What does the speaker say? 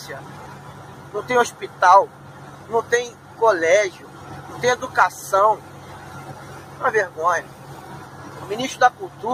Não tem hospital, não tem colégio, não tem educação. Uma vergonha. O ministro da Cultura,